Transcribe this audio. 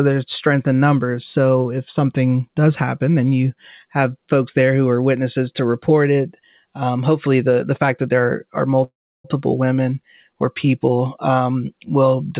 there's strength in numbers. So if something does happen, then you have folks there who are witnesses to report it. Um, hopefully, the the fact that there are multiple women or people um, will